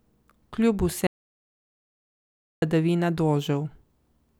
Kljub vsemu vladavina dožev.